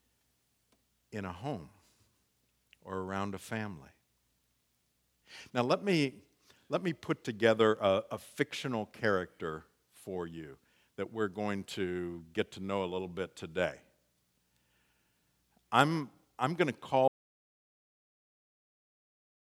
in a home or around a family. Now, let me, let me put together a, a fictional character for you that we're going to get to know a little bit today. I'm, I'm going to call